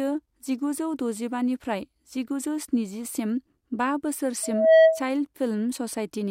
जिगुजौ ड'जिबानिफ्राय जिगुजौ स्निजिसिम बा बोसोरसिम चाइल्ड फिल्म ससायटिनि